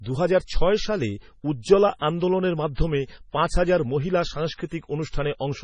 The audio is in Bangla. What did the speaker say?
দুহাজার ছয় সালে ‘উজ্জ্বলা আন্দোলনের' মাধ্যমে পাঁচ হাজার মহিলা সাংস্কৃতিক অনুষ্ঠানে অংশ